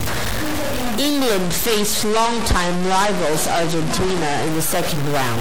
England faced long-time rivals Argentina in the second round.